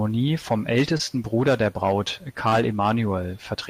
vom ältesten Bruder der Braut, Karl Emanuel, vertreten.